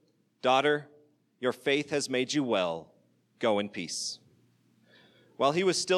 Daughter, your faith has made you well. Go in peace. While he was still